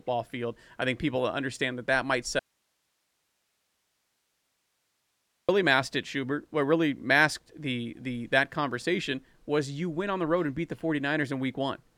football field. I think people understand that that might set really masked it, Schubert, what really masked the the that conversation was you went on the road and beat the 49ers in Week One.